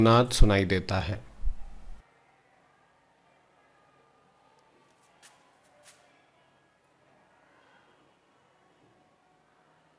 अनुनाद सुनाई देता है